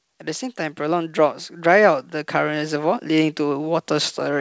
at the same time prolonged droughts dry out the current reservoir leading to water storage